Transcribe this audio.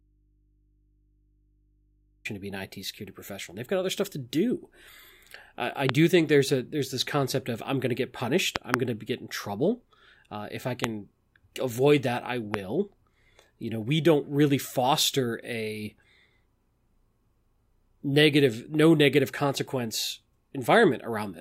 to be an IT security professional. They've got other stuff to do. I, I do think there's a there's this concept of I'm going to get punished. I'm going to get in trouble. Uh, if I can avoid that, I will. You know, we don't really foster a negative, no negative consequence environment around